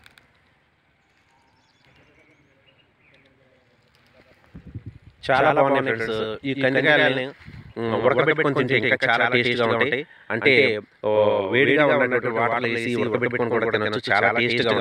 చాలా బాగున్నాయి ఫ్రెండ్స్ ఈ కందికాయలని ఉడకబెట్టుకొని తింటే ఇంకా చాలా టేస్ట్గా ఉంటాయి అంటే వేడిగా ఉన్నటువంటి వాటర్లో వేసి ఉడకబెట్టుకొని కూడా తినొచ్చు చాలా టేస్ట్గా